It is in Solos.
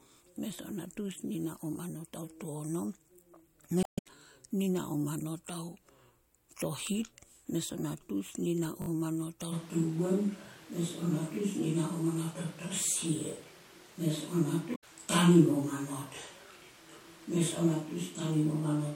mes o natus nina o manot ao tonom, mes nina o manot ao tohit, mes o natus nina o manot ao tuwen, mes o natus nina o manot ao tosia, mes o natus tanim o manot, mes o natus tanim o manot